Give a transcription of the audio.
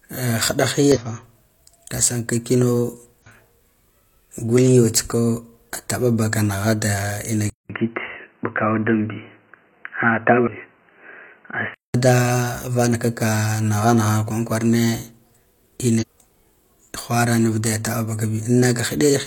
hida higa wharafa kasan ka kina gwul yo tsiko a taɓa baka nigha ina ka digid mɓukaghud dambe a taɓa bi asada lanaka ka nigha nigh a kwaran kwarane ina whara nu vude taba baka bi an naka hiɗe